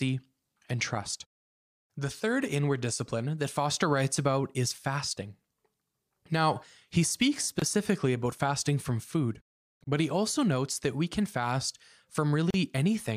and trust. The third inward discipline that Foster writes about is fasting. Now, he speaks specifically about fasting from food. But he also notes that we can fast from really anything